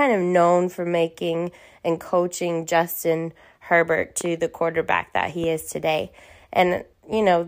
kind of known for making and coaching Justin Herbert to the quarterback that he is today. And, you know,